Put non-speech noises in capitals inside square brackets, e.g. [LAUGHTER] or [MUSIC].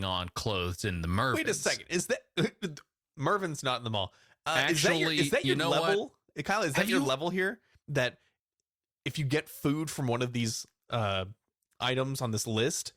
on clothes in the Mervyn. Wait a second. Is that [LAUGHS] Mervyn's not in the mall? Uh, Actually, is that your, is that your you know level? What? Kyle, is that Have your you, level here? That if you get food from one of these uh, items on this list,